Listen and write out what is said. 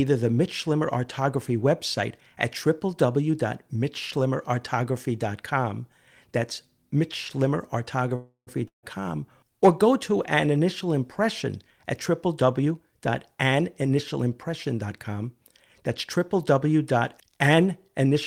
either the Mitch Schlimer Artography website at www.mitchschlimerartography.com. That's mitchschlimerartography.com or go to an initial impression at www.aninitialimpression.com that's www.aninitialimpression.com